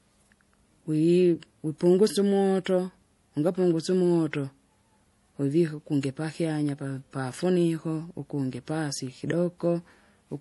wii- wipungusye umoto, ungapungusye umoto wivika ukunge pakyanya pak- pafuniko ukungi pasi ikidoko,